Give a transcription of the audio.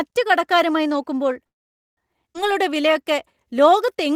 മറ്റു കടക്കാരുമായി നോക്കുമ്പോൾ നിങ്ങളുടെ വിലയൊക്കെ ലോകത്തെങ്ങും